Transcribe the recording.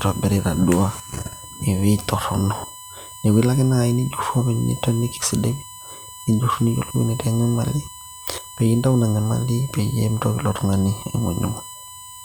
aitobira itadua ewueji torrono neeku ilo ake naaji nijurru openy, nitaaniki esidai nijurru niyiolou netii enyamali peyie intau ina nyamali peyie mitoki ilo tung'ani aing'unyinguny.